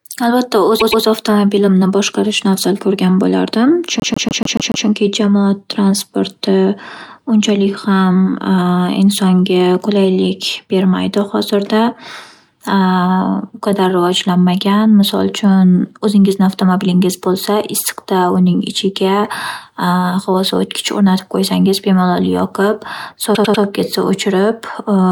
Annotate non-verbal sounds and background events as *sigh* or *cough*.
Akbatta o'z avtomobilimni boshqarishni afzal ko'rgan bo'lardim. Chunki jamoat transporti unchalik ham insonga qulaylik bermaydi hozirda *hesitation* u qadar rivojlanmagan. Misol uchun, o'zingizni avtomobilingiz bo'lsa, issiqda uning ichiga *hesitation* havo sovutgich o'rnatib qo'ysangiz bemalol yoqib, sovib ketsa o'chirib